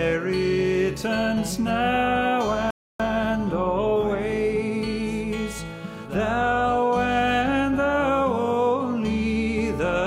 inheritance now and always. Thou and thou only, the